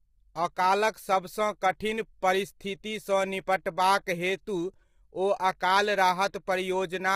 अकालक सभसँ कठिन परिस्थितिसँ निपटबाक हेतु ओ अकाल राहत परियोजनाक